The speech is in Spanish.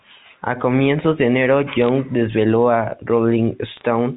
A comienzos de enero, Young desveló a "Rolling Stone"